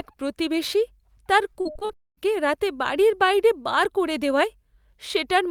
এক প্রতিবেশী তার কুকুরটাকে রাতে বাড়ির বাইরে বার করে দেওয়ায়, সেটার